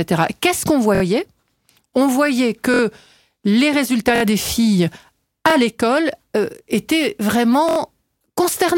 etc. Qu'est-ce qu'on voyait On voyait que les résultats des filles à l'école euh, étaient vraiment consternants.